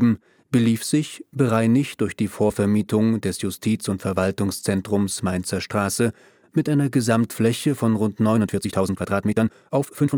belief sich, bereinigt durch die Vorvermietung des Justiz- und Verwaltungszentrums Mainzer Straße, mit einer Gesamtfläche von rund 49.000 Quadratmetern auf